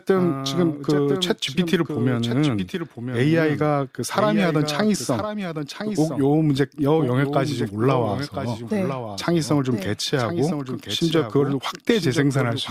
어, 어쨌든 지금 그챗 GPT를 보면은 AI가 그 사람이 하던 창의성 요, 요 문제 요 영역까지 지금 올라와서 네. 창의성을 좀 대체하고 그, 심지어 그거를